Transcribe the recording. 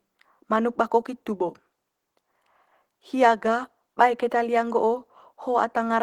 manuk bakok hitu bo. Hia gah bae keta lia nggo'o ho ata ngara